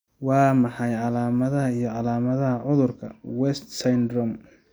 Waa maxay calaamadaha iyo calaamadaha cudurka 'West syndrome'?